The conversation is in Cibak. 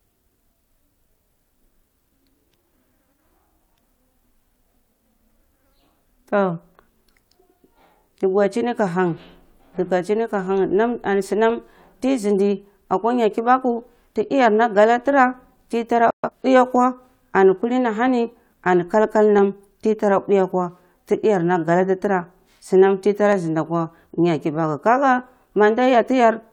Toh yi ghudichini ka hang yi ghudichini ka hang nam ani sunan nam tryi zindi akwa nyar kibaku ti iyar na tara gala tara ti tara mbwi akwa ani kuli ah hani kal kal nan tiyi tara mbwi akwa ti iyar na tar gala tara sunam tiyi tara zundi akwa nya kibaku kah ga aka ma nda yah tiyar.